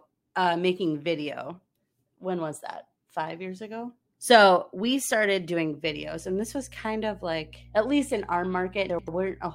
uh, making video. When was that? Five years ago? So we started doing videos, and this was kind of like, at least in our market, there weren't a